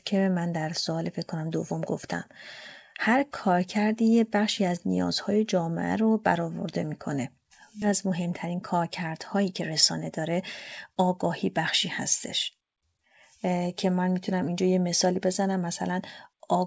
که من در سوال فکر کنم دوم گفتم هر کارکردی یه بخشی از نیازهای جامعه رو برآورده میکنه به از مهمترین کارکردهایی که رسانه داره آگاهی بخشی هستش که من میتونم اینجا یه مثالی بزنم مثلا